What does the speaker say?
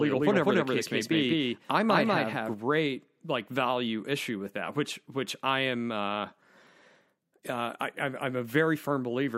illegal whatever the case may be i might have great like value issue with that which which i am uh, uh, I, I'm a very firm believer